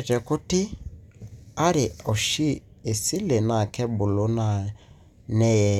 tekuti, ore oshi, iseli na kebulu na neye